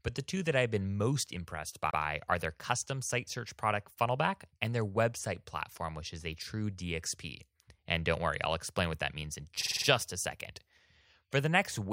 but the two that I've been most impressed by are their custom site search product Funnelback and their website platform, which is a true DXP. And don't worry, I'll explain what that means in just a second. For the next